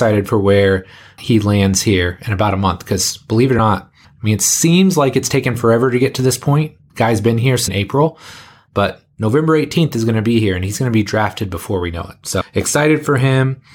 excited for where he lands here in about a month because believe it not, I mean, it seems like it's taken forever to get to this point. Guy's been here since in April, but November 18th is going to be here and he's going to be drafted before we know it. So excited for him.